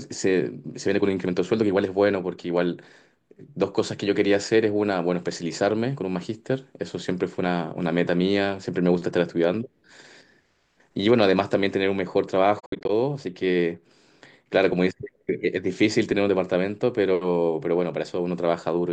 se, se viene con un incremento de sueldo que igual es bueno porque igual dos cosas que yo quería hacer es una, bueno, especializarme con un magíster, eso siempre fue una, una meta mía, siempre me gusta estar estudiando. Y bueno, además también tener un mejor trabajo y todo, así que Claro, como dices, e-, e-, es difícil tener un departamento, pero, pero bueno, para eso uno trabaja duro